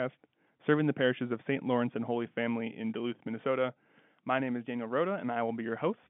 serving the parishes of St. Lawrence and Holy Family in Duluth, Minnesota. My name is Daniel Rhoda, and I will be your host.